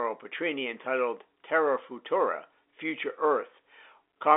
Petrini, entitled Terra Futura, Future Earth,